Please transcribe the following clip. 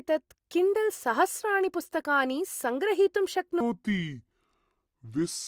एतत् किण्डल् सहस्राणि पुस्तकानि सङ्ग्रहीतुं शक्नोति।